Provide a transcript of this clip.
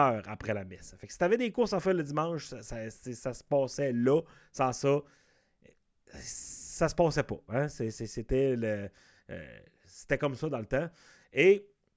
heure après la messe. Fait que si t'avais des courses à faire le dimanche, ça, ça, se passait là. Sans ça, ça se passait pas. Hein. c'était le. C'était comme ça dans le temps. Et